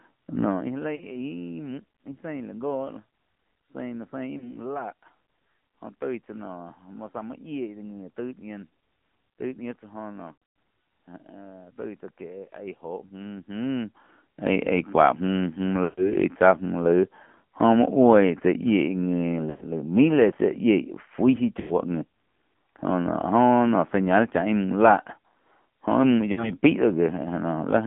Noh íh já leí íh müh sein laig goh, zein-zein ih müh láh joh toí tsá noh záh muo yiéi ngi taig ñiu tsá jo no toi tsá kéh aí joh müh aih-ai cuá müh, mü aí tsáh müh laig joh muo bui chái yieg ngi lái miles yiéh fui shiu chá fui ngi joh no áh joh señal chá íh müh láh jóh íh müh paí do gí jóh lain